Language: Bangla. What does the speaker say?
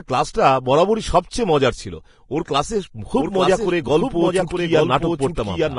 ক্লাসটা বরাবরই সবচেয়ে মজার ছিল। ওঁর ক্লাসে খুব মজা করে গল্প, চুটকি, আর নাটক পড়তাম আমরা।